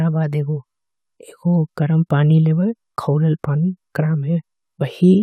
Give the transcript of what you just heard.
बाद। एको एको गरम पानी लेवे खौलल पानी उकरा मे वही।